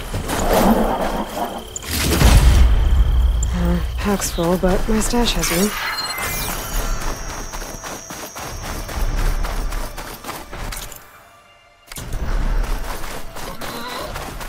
Uh, pack's full, but my stash has room.